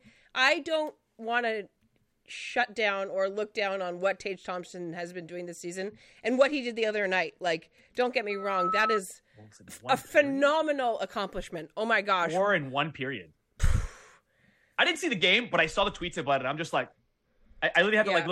I don't want to shut down or look down on what Tage Thompson has been doing this season and what he did the other night. Like, don't get me wrong, that is a phenomenal accomplishment. Oh my gosh. four in one period. I didn't see the game, but I saw the tweets about it. I'm just like, I, I literally had to yeah. like